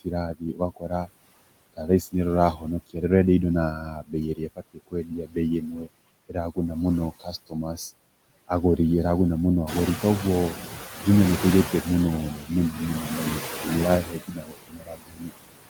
cirathiĩ ũgakora ta thaici nĩ rũrahonokia rũrendia indo na bei ĩrĩa ĩbatiĩ kwendia bei ĩmwe ĩraguna mũno customers agũri, ĩraguna mũno agũri, koguo jumia nĩ ĩteithĩtie mũno, mũno, mũno, mũno tondũ nĩrarehe nginya gwaku mũrangoinĩ nduratinda